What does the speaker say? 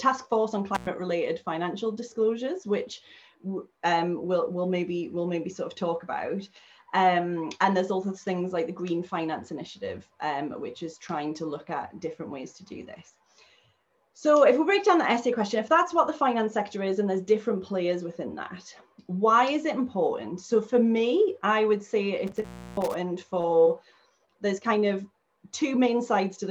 task force on climate related financial disclosures, which um, we'll, we'll maybe we'll maybe sort of talk about. Um, and there's also things like the Green Finance Initiative, um, which is trying to look at different ways to do this. So if we break down the essay question, if that's what the finance sector is and there's different players within that, why is it important? So for me, I would say it's important for, there's kind of two main sides to the